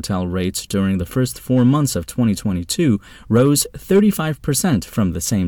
hotel rates during the first four months of 2022 rose 35% from the same